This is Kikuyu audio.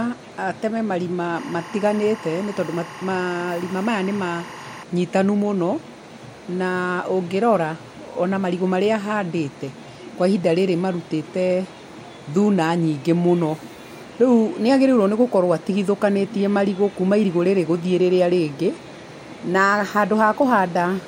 ateme marima matiganĩte tondũ marima maya nĩ manyitanu mũno na ũngĩrora ona marigũ marĩa ahandĩte kwa ihinda rĩrĩ marutĩte thuna nyingĩ mũno, rĩu nĩ agĩrĩurwo gũkorwo atigithũkanĩtie marigũ kuma irigũ rĩrĩ nginya gũthiĩ rĩrĩa rĩngĩ na handũ ha kũhanda